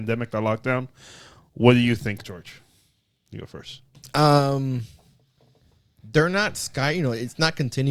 pandemic, the lockdown. What do you think, George? You go first. Um, they're not sky. You know, it's not continuing